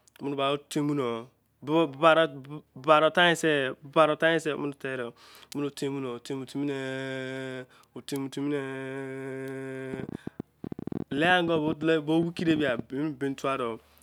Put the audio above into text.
bu ba tain. se timi-ne bini tuwa doh